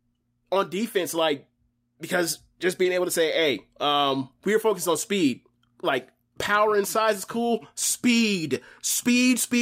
on defense like because just being able to say, hey, um, we are focused on speed. Like, power and size is cool. Speed, speed, speed,